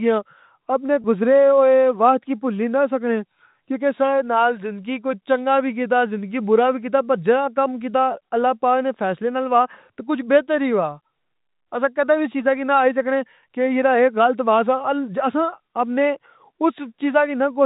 گیاں، اپنے گزرے ہوئے بات کی پھلی نہ سکنے، کیوں کے شائد زندگی نال کچھ اچھا وی کیتا کچھ برا وی کیتا بت جیڑا کم کیتا اللہ نے فیصلے سا وا تے بہتر ای ہوا، اسساں اے نی آخی سخنے کے اے ایرا غلط باساں، اسساں اس چیزاں نو نی